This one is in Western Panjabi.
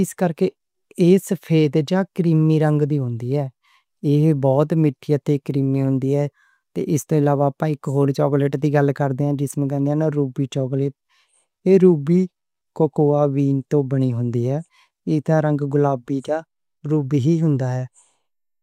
اس کر کے ایہ سفید کریمی رنگ دی ہُندی ہے، ایہہ بہت مٹھیاں تے کریمی ہُندی ہے۔ تے اس توں علاوہ اپاں اک ہور چاکلیٹ دی گَل کردے ہاں جس نوں کہندے نیں روبی چاکلیٹ، ایہ روبی کوکوآ بینز توں بنی ہُندی ہے، ایہہ رنگ گلابی جیہا روبی ہی ہندا ہے،